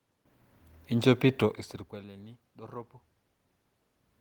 Inchopito isirkualini dorropu?